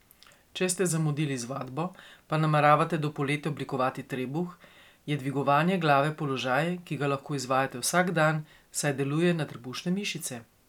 Če ste zamudili z vadbo, pa nameravate do poletja oblikovati trebuh, je dvigovanje glave položaj, ki ga lahko izvajate vsak dan, saj deluje na trebušne mišice.